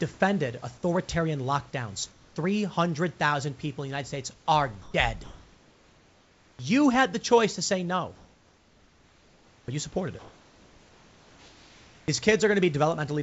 defended authoritarian lockdowns 300,000 people in the United States are dead you had the choice to say no but you supported it these kids are going to be developmentally